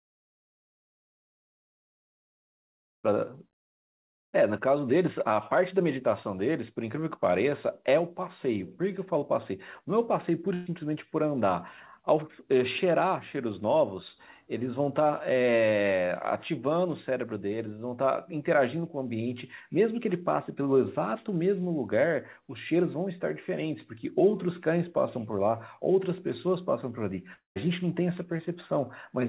para É, no caso deles, a parte da meditação deles, por incrível que pareça, é o passeio. Por que que eu falo passeio? Não é o passeio pura e simplesmente por andar. Ao eh, cheirar cheiros novos, eles vão estar ativando o cérebro deles, eles vão estar interagindo com o ambiente. Mesmo que ele passe pelo exato mesmo lugar, os cheiros vão estar diferentes, porque outros cães passam por lá, outras pessoas passam por ali. gente não tem essa percepção mas